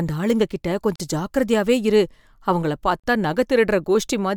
அந்த ஆளுங்க கிட்ட கொஞ்சம் ஜாக்கிரதையாவே இரு. அவங்கள பார்த்தா நகை திருடுற கோஷ்டி